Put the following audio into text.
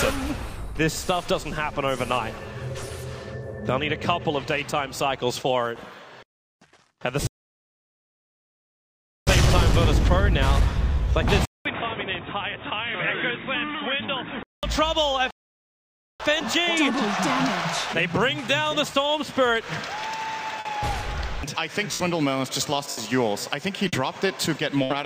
This stuff doesn't happen overnight. They'll need a couple of daytime cycles for it. At the same time, Virtus Pro now, like they've still been farming the entire time. Echo Slam, Swindle, real trouble, FNG. They bring down the Storm Spirit. I think Swindlemelonzz just lost his Euls. I think he dropped it to get more out